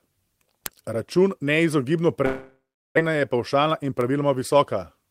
Račun neizogibno cena je pavšalna in praviloma visoka.